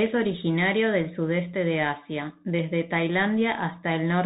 Es originario del sudeste de Asia, desde Tailandia hasta el